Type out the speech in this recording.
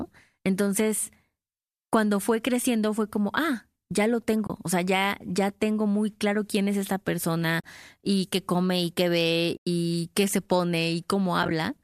Entonces, cuando fue creciendo fue como, ah, ya lo tengo, o sea, ya, ya tengo muy claro quién es esta persona y qué come y qué ve y qué se pone y cómo habla.